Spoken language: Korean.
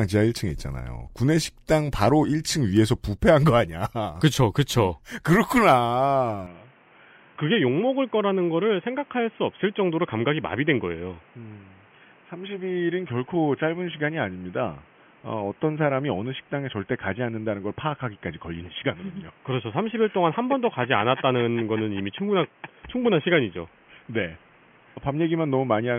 지하 1층에 있잖아요. 구내식당 바로 1층 위에서 부패한 거 아니야. 그쵸, 그쵸. 그렇구나. 그게 욕먹을 거라는 거를 생각할 수 없을 정도로 감각이 마비된 거예요. 음, 30일은 결코 짧은 시간이 아닙니다. 어, 떤 사람이 어느 식당에 절대 가지 않는다는 걸 파악하기까지 걸리는 시간은요 그렇죠. 30일 동안 한 번도 가지 않았다는 거는 이미 충분한, 충분한 시간이죠. 네. 어, 밤 얘기만 너무 많이 하는